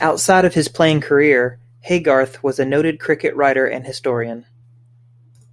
Outside of his playing career, Haygarth was a noted cricket writer and historian.